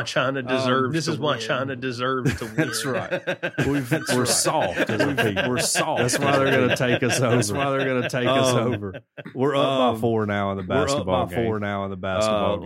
Um, this is why China deserves to win. That's right. we are soft as a people. That's why they're going to take us over. Um, we're up by four now in the basketball